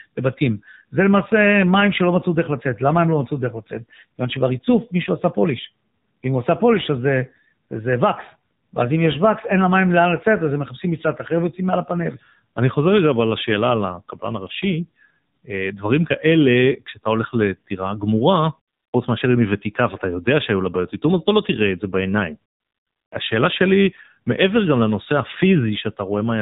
בבתים. זה למעשה מים שלא מצאו דרך לצאת. למה הם לא מצאו דרך לצאת? בגלל שבריצוף מישהו עשה פוליש. אם הוא עשה פוליש אז זה, זה וקס. ואז אם יש וקס אין למים לאן לצאת אז הם מחפשים מפלט אחר ויוצאים מעל הפאנל. אני חוזר רגע אבל לשאלה על הקבלן הראשי. אה, דברים כאלה כשאתה הולך לטירה גמורה חוץ מאשר אם היא ותיקה ואתה יודע שהיו לה בעיות איתום אז אתה לא תראה את זה בעיניים. השאלה שלי מעבר גם לנושא הפיזי שאתה רואה מה